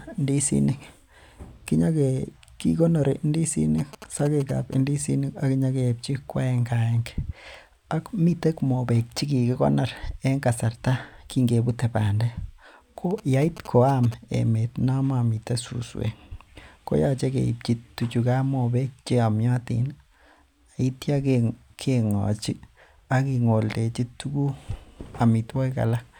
ndisinik kinyoke kikonori ndisinik sogek ab ndisinik ak nyokeipchi ko agenge agenge ak miten mobek chekikinor en kasarta kin kebute bandek ko yeit koam emet non momiten suswek koyoche keipchi tuguchan mobek cheyomyotin ak itya keng'ochi ak king'oldechi tuguk amitwogik alak